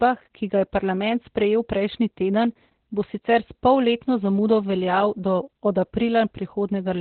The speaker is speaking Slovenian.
ki ga je parlament sprejel prejšnji teden, bo sicer s polletno zamudo veljal od aprila prihodnjega